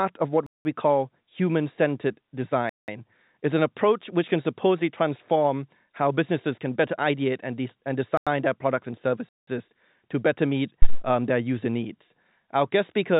art of what we call human centered design. It's an approach which can supposedly transform how businesses can better ideate and, de- and design their products and services to better meet um, their user needs. Our guest speaker